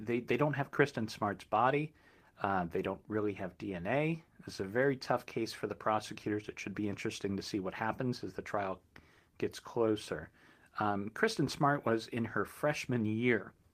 they, they don't have Kristin Smart's body. Uh, they don't really have DNA. It's a very tough case for the prosecutors. It should be interesting to see what happens as the trial gets closer. Um, Kristin Smart was in her freshman year